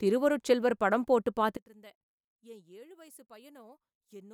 திருவருட்செல்வர் படம் போட்டு பாத்துட்டு இருந்தேன், என் ஏழு வயசு பையனும் என்னோட